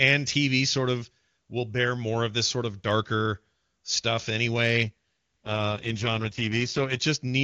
and TV sort of will bear more of this sort of darker stuff anyway uh, in genre TV. So it just needs